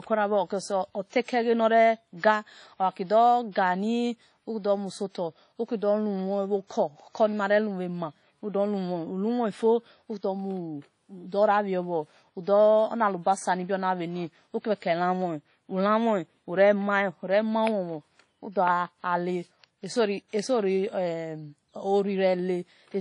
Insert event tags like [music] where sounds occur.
bhor otake ghe nor re ga ogha ki do gani wil do mso to uki do muo bho ko-oko na re humu e̠ ma udo ria bhi o bho ona lubasani udo rabio bhor ona bhi ni uki do re lamhone ure mai ure mo wuwo [noise] uda ale eso re-ori rele